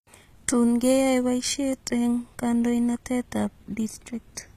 Tun keyoe poisheet en kandoinatetap district